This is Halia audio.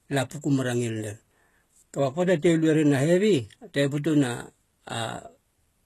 E la puku mer a ngil ren, kaba poata te lue ren a hevi, te butuna, a-